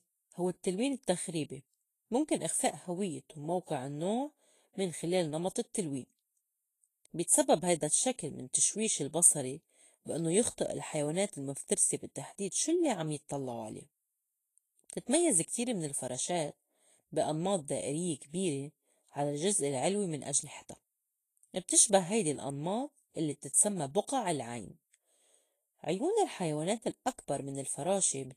هوّ التلوين التخريبي مُمكن إخفاء هويّة وموقع النّوع من خِلال نمط التلوين بيتسبّب هيدا الشّكل من تشويش البصري بإنّو يُخطئ الحيوانات المفترسة بي تحديد شو الّي عم يطلّعو عليه. بتتميّز كتير من الفراشات بي أنماط دائريّة كبيرة على الجّزء العلوي من أجنحتا بتشبه هيدي الأنماط الّي بتتسمّى بُقع العين عيون الحيوانات الأكبر من الفراشة متل